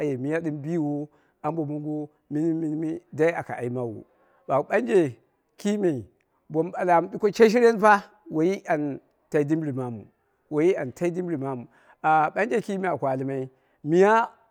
aye miya ɗɨm biwo, ambo mongo, minmi minmi doli aka aimawu ɓagh ɓanje kime bomu ɓale an ɗuko sheshiren fa woiyi an tai limbɨri maamu woi yi an tai dimbɨri maamu ɓanje kime aku almai miya